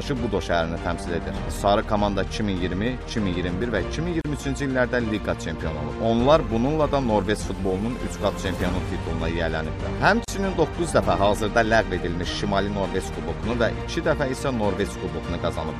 Budo şəhərini təmsil edir. Sarı komanda 2020, 2021 və 2023-cü illərdə liqa çempionu olub. Onlar bununla da Norveç futbolunun 3 qat çempionu tituluna yiyələniblər. Həmçinin 9 dəfə hazırda ləğv edilmiş Şimali Norveç kubokunu və 2 dəfə isə Norveç kubokunu qazanıblar.